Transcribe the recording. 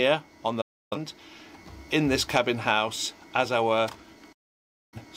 here on the land in this cabin house as our